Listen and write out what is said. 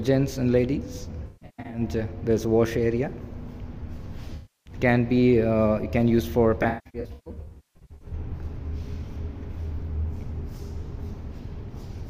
gents and ladies and uh, there's a wash area can be uh, can use for pantry as well